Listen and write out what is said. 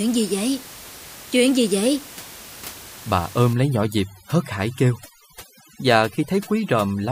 Chuyện gì vậy? Chuyện gì vậy? Bà ôm lấy nhỏ Diệp, hớt hải kêu. Và khi thấy quý ròm